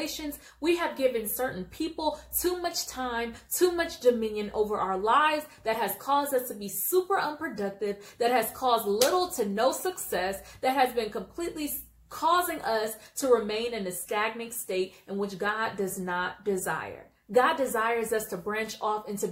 we have given certain people too much time, too much dominion over our lives that has caused us to be super unproductive, that has caused little to no success, that has been completely causing us to remain in a stagnant state in which God does not desire. God desires us to branch off and to